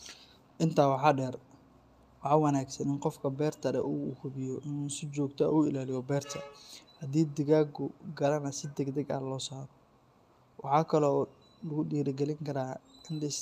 Intaa waxaa dheer, waxaa wanaagsan in qofka beerta leh uu hubiyo inuu si joogto ah u ilaaliyo beerta, hadii digaaggu galaanna si degdeg ah loo saaro. Waxaa kale oo lagu dhiirrigelin karaa in la